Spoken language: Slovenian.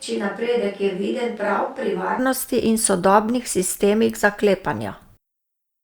napredek je viden prav pri varnosti in sodobnih sistemih zaklepanja.